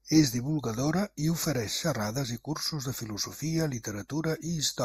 És divulgadora i ofereix xerrades i cursos de filosofia, literatura i història